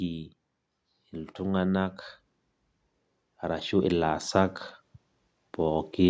iltung'anak arashu ilaasak pookin